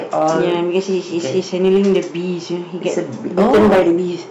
ya because he he's he's handling the bees you know he get bitten by the bees